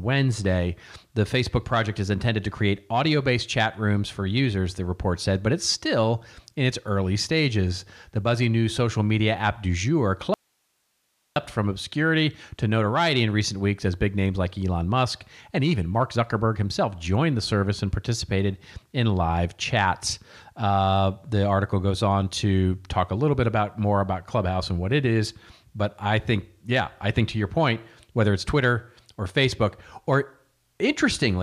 Wednesday. The Facebook project is intended to create audio based chat rooms for users, the report said, but it's still in its early stages, the buzzy new social media app du jour, Clubhouse, leapt from obscurity to notoriety in recent weeks as big names like Elon Musk and even Mark Zuckerberg himself joined the service and participated in live chats. Uh, the article goes on to talk a little bit about more about Clubhouse and what it is, but I think, yeah, I think to your point, whether it's Twitter or Facebook or interestingly,